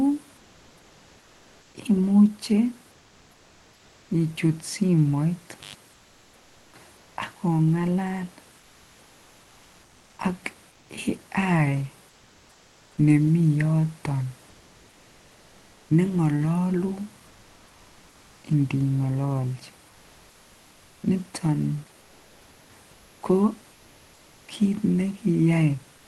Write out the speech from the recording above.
imuche ichut simoit ak ongalal ak AI nemii yoton nengololun indingololchi niton ko kiit nekiyai